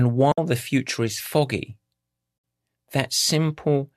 And while the future is foggy, that simple